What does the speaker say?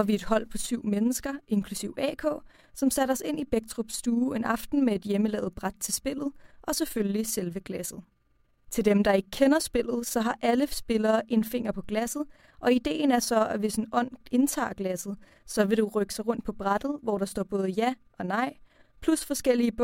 vi et hold på syv mennesker, inklusiv AK, som satte os ind i Bæktrups stue en aften med et hjemmelavet bræt til spillet, og selvfølgelig selve glasset. Til dem, der ikke kender spillet, så har alle spillere en finger på glasset, og ideen er så, at hvis en ånd indtager glasset, så vil du rykke sig rundt på brættet, hvor der står både ja og nej, plus forskellige